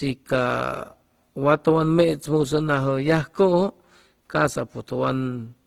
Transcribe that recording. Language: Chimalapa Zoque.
shi ca wa tʉwan mechmusʉnajʉ yajcʉjʉ casapʉ tʉwan